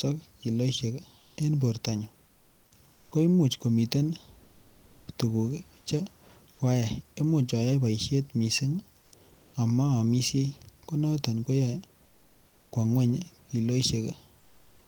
kiloisiek en bortanyun ko Imuch komiten tuguk Che koayai Imuch ayoe boisiet mising amo amisiei ko noton koyoe kwo ngwony kiloisiek